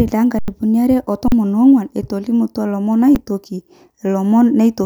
2014, etolimutuo lomon aitoki ilomoni